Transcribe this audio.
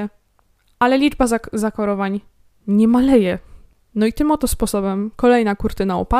ale liczba zak- zakorowań nie maleje. No i tym oto sposobem kolejna kurtyna opada,